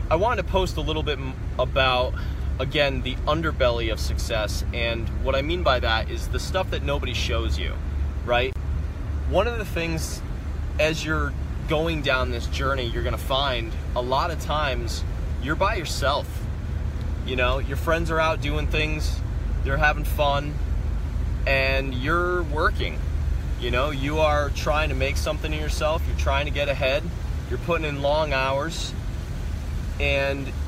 I wanted to post a little bit about again, the underbelly of success. And what I mean by that is the stuff that nobody shows you, right? One of the things as you're going down this journey, you're gonna find a lot of times you're by yourself. You know, your friends are out doing things, they're having fun, and you're working. You know, you are trying to make something of yourself, you're trying to get ahead, you're putting in long hours, and